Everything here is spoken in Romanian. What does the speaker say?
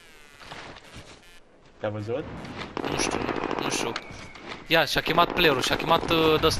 Te-a văzut? Nu știu, nu știu. Ia, și-a chemat playerul, și-a chemat uh, de-ăsta,